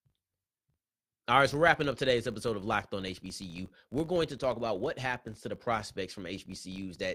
All right, so we're wrapping up today's episode of Locked on HBCU. We're going to talk about what happens to the prospects from HBCUs that